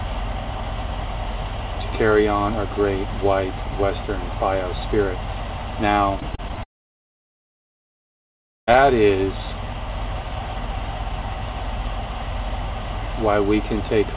To carry on our great white Western bio spirit. Now, that is why we can take